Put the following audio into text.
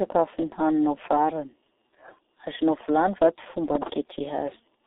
sakafo nohaninao farany? Azonao volany va ty fomba niketreha azy?